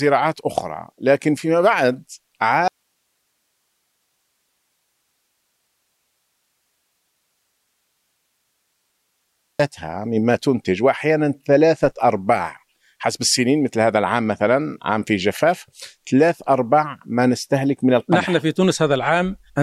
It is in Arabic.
زراعات أخرى لكن فيما بعد عادوا حاجياتها مما تنتج واحيانا ثلاثه ارباع حسب السنين مثل هذا العام مثلا عام في جفاف ثلاث ارباع ما نستهلك من القمح نحن في تونس هذا العام